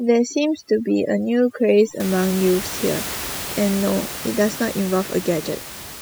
there seems to be A new craze among youths here and no IT does not involve A gadget